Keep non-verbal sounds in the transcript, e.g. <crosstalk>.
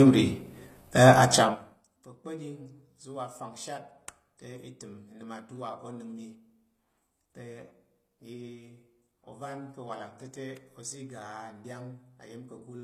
iya̱m ri te acham kpa̱ɗing zowa afangshat te i təm nnəm adowa ko onəm mi te i <hesitation> ovan ka̱ walang ta̱ te ozi ga nɗyang aya̱m ka̱kul